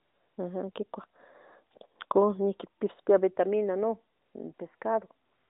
kikuas icon impoanvitamina in pescado